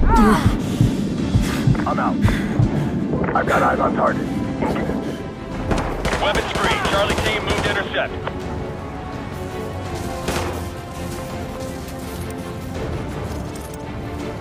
on target. Weapons free. Charlie team moved to intercept.